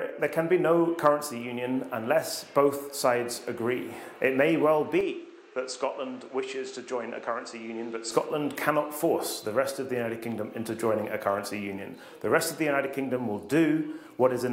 there can be no currency union unless both sides agree. It may well be that Scotland wishes to join a currency union, but Scotland cannot force the rest of the United Kingdom into joining a currency union. The rest of the United Kingdom will do what is in